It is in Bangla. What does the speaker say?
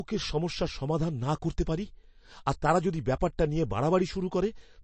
সমস্যার সমাধান না করতে পারি আর তারা যদি ব্যাপারটা নিয়ে বাড়াবাড়ি শুরু করে